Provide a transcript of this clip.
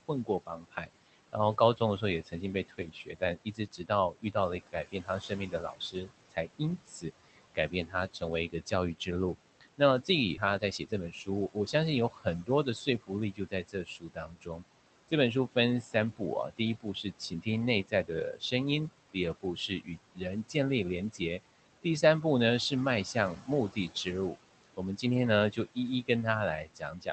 混过帮派，然后高中的时候也曾经被退学，但一直直到遇到了一个改变他生命的老师，才因此改变他成为一个教育之路。那这个也他在写这本书，我相信有很多的说服力就在这书当中。这本书分三步啊，第一步是倾听内在的声音，第二步是与人建立连结，第三步呢是迈向目的之路。我们今天呢，就一一跟大家来讲讲